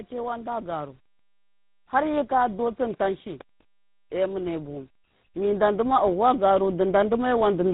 iyakaciwan nda garu har yika dutsen tanshi mɨnbuwɨn dɨ ndandɨme wan a vuwa garu dɨ ndandɨmewan dɨ